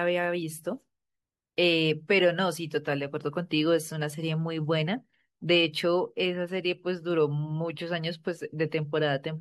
había visto, eh, pero no, sí, total, de acuerdo contigo, es una serie muy buena. De hecho, esa serie pues duró muchos años pues de temporada a